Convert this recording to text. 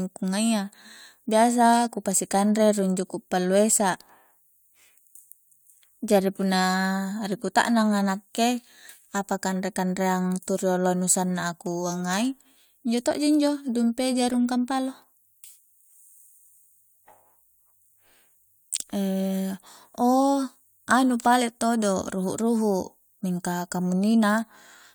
ku ngaia biasa ku pasi aknre rung juku pallu esa jari punna ri kutaknangnga nakke apa kanre-kanreang tu rioloa nu sanna a ku a'ngai injo to ji injo dumpi eja rung kampalo oo anu pale todo ruhu-ruhu mingka kamunnina